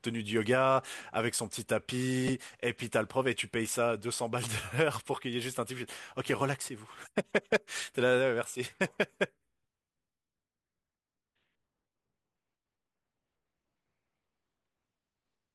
tenue de yoga, avec son petit tapis, et puis t'as le prof et tu payes ça 200 balles de l'heure pour qu'il y ait juste un type. Ok, relaxez-vous. T'es là, ouais, merci.